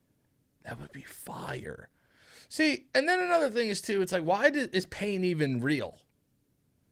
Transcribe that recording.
That would be fire. See, and then another thing is too, it's like, why do, is pain even real?